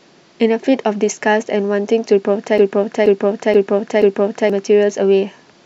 in A fit of disgust and wanting to protect materials away